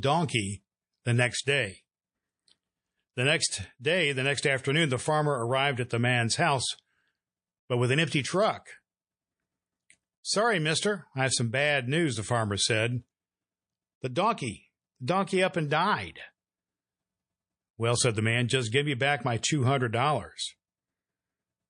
donkey the next day. The next day, the next afternoon, the farmer arrived at the man's house but with an empty truck. Sorry, mister, I have some bad news, the farmer said. The donkey, the donkey up and died. Well, said the man, just give me back my $200.